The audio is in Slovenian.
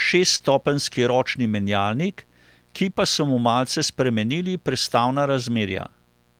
šeststopenjski ročni menjalnik, ki pa so mu malce spremenili prestavna razmerja.